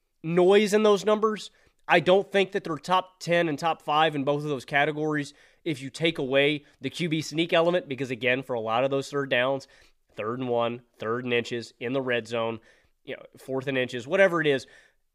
noise in those numbers. I don't think that they're top 10 and top five in both of those categories if you take away the QB sneak element, because again, for a lot of those third downs, third and one, third and inches in the red zone, you know, fourth and inches, whatever it is,